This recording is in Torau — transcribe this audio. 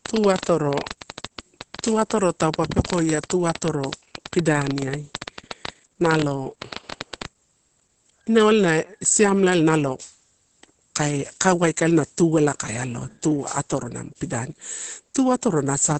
Tu atoro, tu atoro taupe pekoia tuatoro pidaniai nalo inau ela na siamela ela nalo kai, kauaaikalna tu elae kai aloa, tuatoro a pidani. Tuatoro na sa